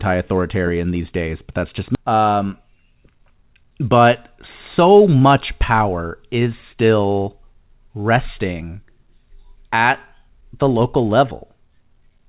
anti-authoritarian these days, but that's just Um, but so much power is still resting at the local level,